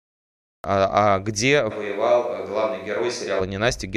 а, а, а, где воевал э, главный герой сериала «Ненасти»